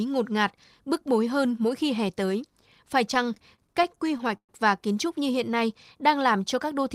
ngột ngạt, bức bối hơn mỗi khi hè tới. Phải chăng cách quy hoạch và kiến trúc như hiện nay đang làm cho các đô